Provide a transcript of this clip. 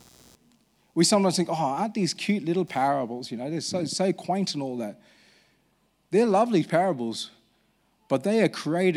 We sometimes think, oh, aren't these cute little parables? You know, they're so, so quaint and all that. They're lovely parables, but they are created